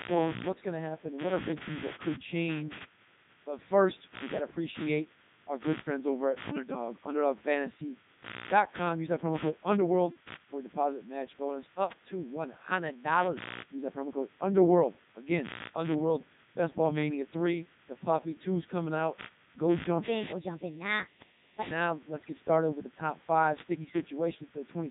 forward, what's going to happen, what are big things that could change. But first, we got to appreciate our good friends over at Underdog, underdogfantasy.com. Use that promo code Underworld for deposit match bonus up to $100. Use that promo code Underworld. Again, Underworld, Best Ball Mania 3. The Puppy 2's coming out. Go jump in, go jump in. Nah. But now let's get started with the top five sticky situations for the